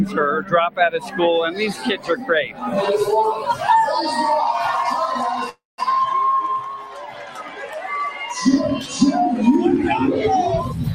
or drop out of school. And these kids are great.